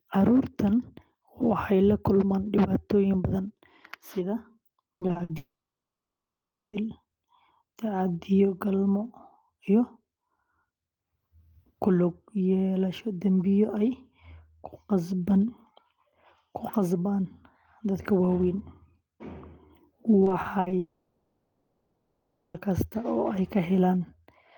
Carruurtan waxay la kulmaan dhibaatooyin badan sida gaajo, tacaddiyo galmo, iyo ku lug yeelashada dambiyo ay ku khasbaan dadka waaweyn. Waxay kasta oo ay ka helaan